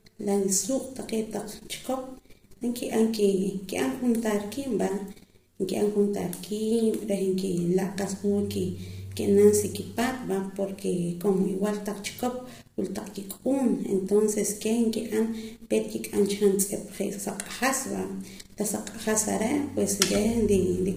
rikisuuq' taq chikop laa' nki nki'an juntaar kiib' va nki'an juntaar kiib' reh nkila' qa'sa mood nke'nam sa kipaat va porke como igual taq chikop wula taq kik'uun entonces keh nki'an peet nkik'am cha juntz'ip je' sa q'ajas va la sa q'ajas are' pues keh